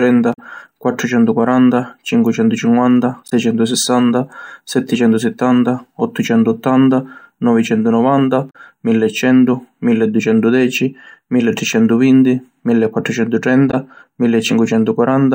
Quattrucentuquaranta, Cincucentucinquanta, Secentusissanta, Setticentusittanta, Ottucentuottanta, Novicentunovanta, Milli e centu, Milli e ducentudeci, Milli e tricentuvinti, Milli e quattrucentutrenta, Milli e cincucentuquaranta,